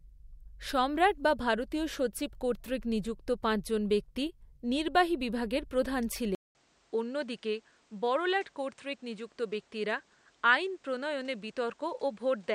সম্রাট বা ভারতীয় সচীব কর্তৃক নিযুক্ত পাঁচজন ব্যক্তি নির্বাহী বিভাগের প্রধান ছিলেন, অন্যদিকে বড়লাট কর্তৃক নিযুক্ত ব্যক্তিরা আইন প্রণয়নে বিতর্ক ও ভোট